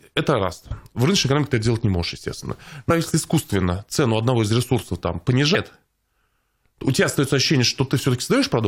это раз. В рыночной экономике ты это делать не можешь, естественно. правительство искусственно цену одного из ресурсов там понижает, у тебя остается ощущение, что ты все-таки создаешь продукт,